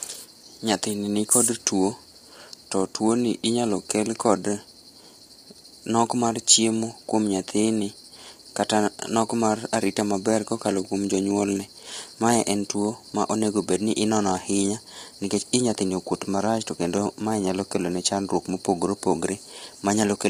Nyathini nikod tuo, to tuoni inyalokel kod, nok mar chiemo kwom nyathini kata nok mar arita maber kokalo kwom jonyuolne , mae en tuo ma onego obedni inono ahinya nikech ii nyathini okuot marach to kendo mae nyalokelone chandruok mopogore opogore manyalo